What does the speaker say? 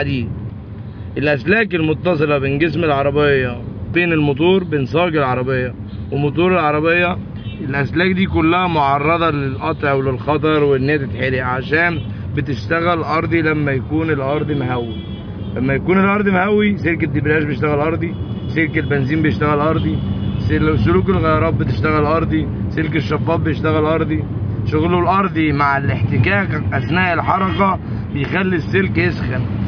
حديد الاسلاك المتصله بين جسم العربيه بين الموتور صاج العربيه وموتور العربيه الاسلاك دي كلها معرضه للقطع وللخطر وان هي تتحرق عشان بتشتغل ارضي لما يكون الارض مهوي لما يكون الارض مهوي سلك الدبرياج بيشتغل ارضي سلك البنزين بيشتغل ارضي سلوك الغيارات بتشتغل ارضي سلك الشفاط بيشتغل ارضي شغله الارضي مع الاحتكاك اثناء الحركه بيخلي السلك يسخن